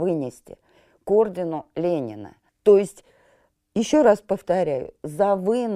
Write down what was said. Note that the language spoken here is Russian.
вынести к ордену Ленина. То есть, еще раз повторяю, за вынос